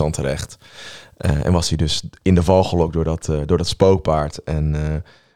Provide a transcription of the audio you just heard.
terecht. Eh, en was hij dus in de val gelokt door dat, eh, door dat spookpaard. En